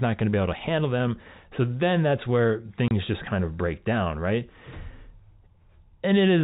not going to be able to handle them so then that's where things just kind of break down right and it is